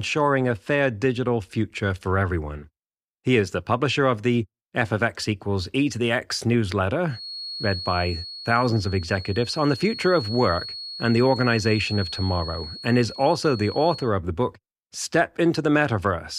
ensuring a fair digital future for everyone. He is the publisher of the F of X equals E to the X newsletter, read by thousands of executives, on the future of work and the organization of tomorrow, and is also the author of the book Step into the Metaverse